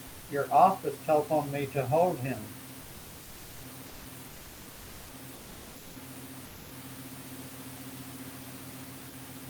Your office telephoned me to hold him.